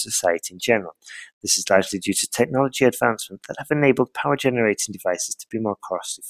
society in general. This is largely due to technology advancement that have enabled power generating devices to be more cost